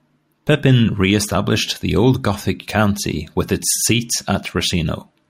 Pepin reestablished the old Gothic county with its seat at Ruscino.